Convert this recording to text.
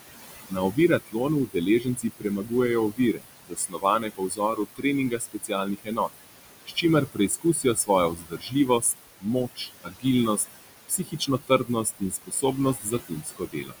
Na oviratlonu udeleženci premagujejo ovire, zasnovane po vzoru treninga specialnih enot, s čimer preizkusijo svojo vzdržljivost, moč, agilnost, psihično trdnost in sposobnost za timsko delo.